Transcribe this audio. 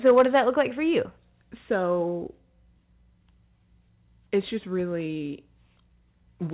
So what does that look like for you? So it's just really